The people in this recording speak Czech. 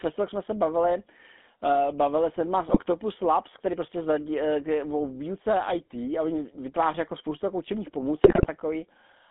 Bytefestu, tak jsme se bavili Eh, bavili se má z Octopus Labs, který prostě zadí, eh, o výuce IT a oni vytváří jako spoustu jako učebních pomůcek a takový.